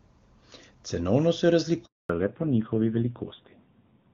Cenovno se razlikujejo le po njihovi velikosti.